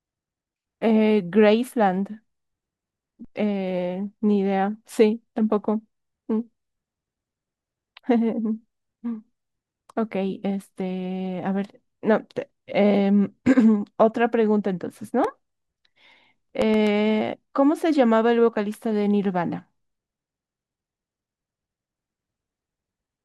eh, Graceland, eh, ni idea. Sí, tampoco. Mm. Ok, este, a ver, no, te- em, otra pregunta entonces, ¿no? Eh, ¿cómo se llamaba el vocalista de Nirvana?